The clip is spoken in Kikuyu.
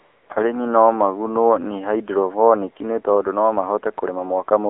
Arĩmi no magunũo nĩ Haindorobonĩki nĩ tondũ no mahote kũrĩma mũaka